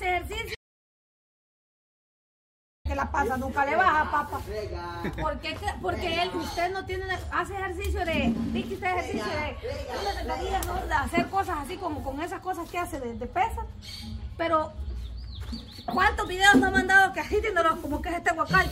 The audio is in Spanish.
ejercicio que, la pasa nunca le baja, papá. Porque, porque él, usted no tiene, hace ejercicio de, dice usted ejercicio de, hacer cosas así como con esas cosas que hace de, de pesas. Pero, ¿cuántos videos nos han mandado que así tiene los, como que es este guacal